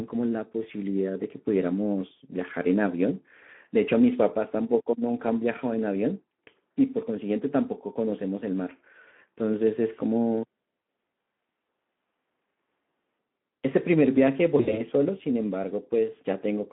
como la posibilidad de que pudiéramos viajar en avión. De hecho, mis papás tampoco nunca han viajado en avión y por consiguiente tampoco conocemos el mar. Entonces, es como Ese primer viaje voy a ir solo, sin embargo, pues ya tengo